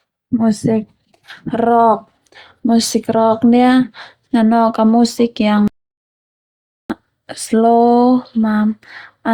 Musik rock ndia nanok ka musik yang slow ma